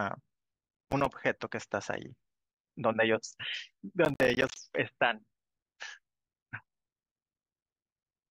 un objeto que estás ahí, donde ellos, donde ellos están.